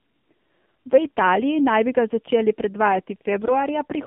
V Italiji naj bi ga začeli predvajati februarja